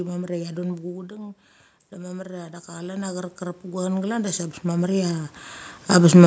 mamar chia dung mek du cha deng da mamar. Daka chlan cha cherek pa duchan glen da sik abes